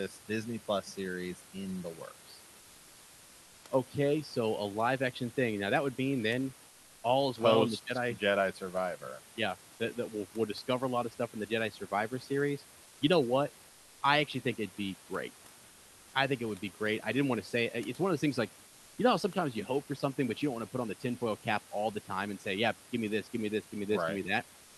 Disney Plus series in the works. Okay, so a live action thing. Now that would mean then all is well in the Jedi Jedi Survivor. Yeah, that, that we'll, we'll discover a lot of stuff in the Jedi Survivor series. You know what? I actually think it'd be great. I think it would be great. I didn't want to say uh, it's one of those things like you know sometimes you hope for something, but you don't want to put on the tinfoil cap all the time and say, "Yeah, give me this, give me this, give me this, right. give me that."